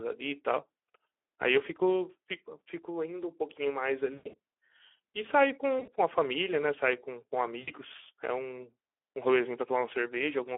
ali e tal. Aí eu fico, fico, fico indo um pouquinho mais ali e saio com, com a família, né? Saio com, com amigos, é um, um rolezinho pra tomar uma cerveja, alguma